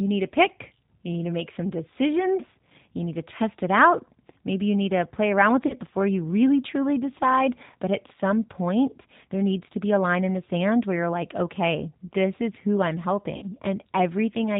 you need to pick, you need to make some decisions, you need to test it out. Maybe you need to play around with it before you really truly decide. But at some point, there needs to be a line in the sand where you're like, okay, this is who I'm helping. And everything I